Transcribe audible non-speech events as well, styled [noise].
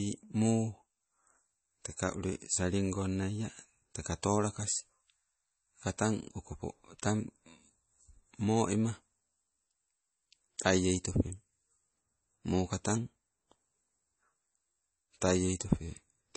mo teka ule salingonna ea teka tolakas teka tang okopo tang [noise] moema tai eitope. Moo ka tang tai eitope,